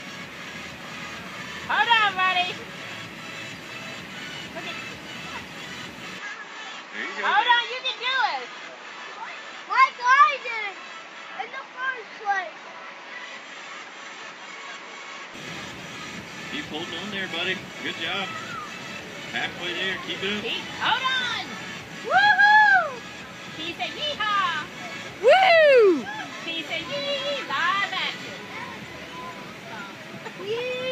Hold on, buddy. Hold on, Keep holding on there, buddy. Good job. Halfway there. Keep it up. Keep, hold on. Woohoo! He said, yeehaw!